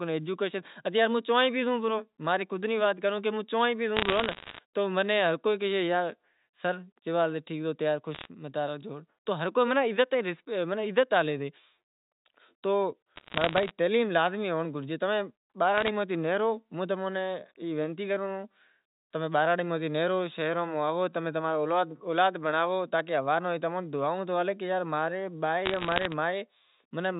آگر تماں نے دعائوں لاگے۔ بھگوان کرے ماں رے